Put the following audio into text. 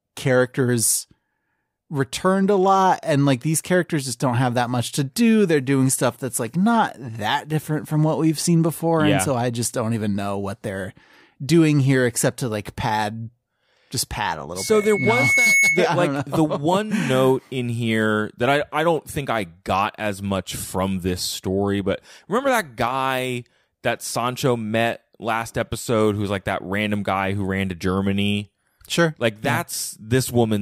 characters returned a lot and like these characters just don't have that much to do they're doing stuff that's like not that different from what we've seen before yeah. and so i just don't even know what they're doing here except to like pad just pad a little so bit, there was know? that, that like the one note in here that I, I don't think I got as much from this story, but remember that guy that Sancho met last episode who's like that random guy who ran to Germany? Sure. Like that's yeah. this woman's